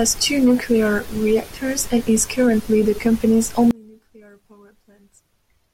has two nuclear reactors and is currently the company's only